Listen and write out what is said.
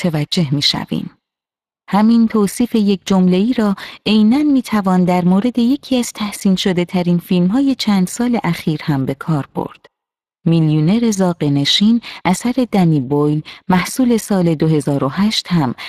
متوجه می شویم. همین توصیف یک جمله ای را عینا می توان در مورد یکی از تحسین شده ترین فیلم های چند سال اخیر هم به کار برد. میلیونر نشین، اثر دنی بویل محصول سال 2008 هم